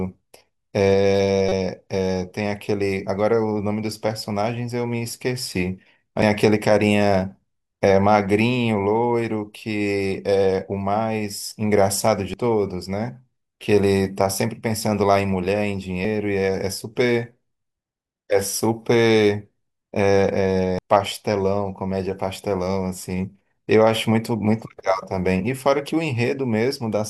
É, é, tem aquele. Agora o nome dos personagens eu me esqueci. Mas tem aquele carinha é, magrinho, loiro, que é o mais engraçado de todos, né? Que ele tá sempre pensando lá em mulher, em dinheiro, e é, é super, é super é, pastelão, comédia pastelão, assim. Eu acho muito, muito legal também. E fora que o enredo mesmo da